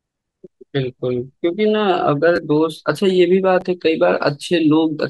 बिल्कुल क्योंकि ना अगर दोस्त अच्छा ये भी बात है कई बार अच्छे लोग